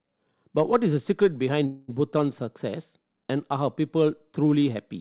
but what is the secret behind Bhutan's success and are her people truly happy